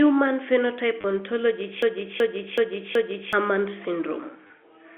Human Phenotype Ontology chiwo Herrmann syndrome.